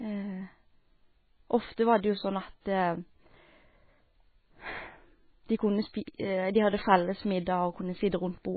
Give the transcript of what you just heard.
Ofte var det jo sånn at de kunne spi de hadde felles middag og kunne sitte rundt